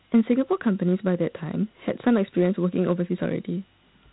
and Singapore companies by that time had some experience working overseas already